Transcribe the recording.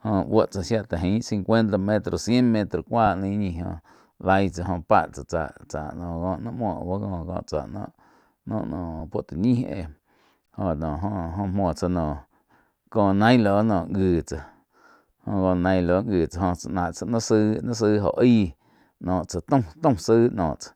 jóh búo tsá shía taí aín cincuenta metros cien metros cúah náin ñih joh laig tsá jo páh tsá-tsá kó-kó nóh múo au ko puo tau ñi éh jó no muo tsá naum cóh nailo jíh tsá jóh có nailo jih tsáh jóh tsá náh tsá noh zaig, noh zaig óh aig nóh tsá taum-taum zaig no tsáh